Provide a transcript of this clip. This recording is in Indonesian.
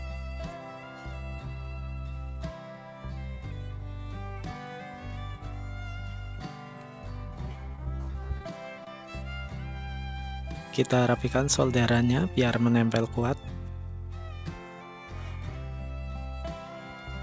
Kita rapikan solderannya biar menempel kuat.